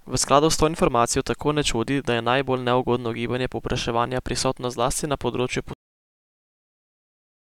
V skladu s to informacijo tako ne čudi, da je najbolj neugodno gibanje povpraševanja prisotno zlasti na področju